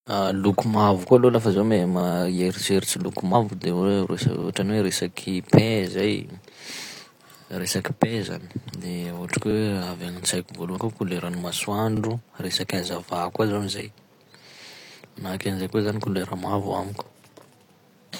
Loko mavo koa aloha lafa zaho mai- maeritseritsy loko mavo de hoe ohatraohatran'ny hoe resaky pain zay, resaky pain zany, de ohatry koa hoe avy any an-tsaiko voalohany koa koleran'ny masoandro resaky hazava koa zany zay, manahaky an'izay koa zany couleur mavo amiko.